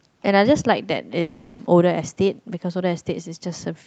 and I just like that it older estate because older estate is just a